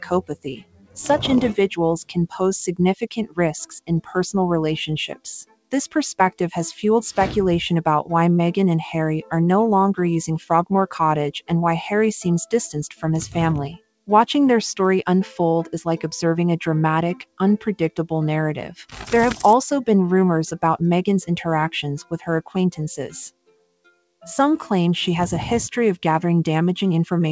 psychopathy. Such individuals can pose significant risks in personal relationships. This perspective has fueled speculation about why Meghan and Harry are no longer using Frogmore Cottage and why Harry seems distanced from his family. Watching their story unfold is like observing a dramatic, unpredictable narrative. There have also been rumors about Meghan's interactions with her acquaintances. Some claim she has a history of gathering damaging information